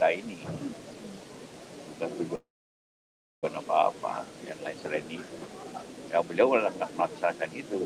ini, bukan tujuan apa-apa yang lain selain itu. Ya, yang beliau melaksanakan itu